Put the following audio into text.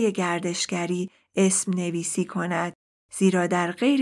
گردشگری اسم نویسی کند زیرا در غیر